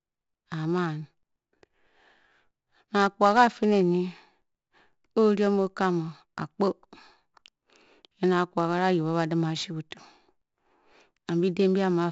a-a man nang akpuga nyi a-fei ne nyi, o-oruom okam o, akpo ke na akpuga ke ba da yip o badim ashibutui nang bide mbi a-mii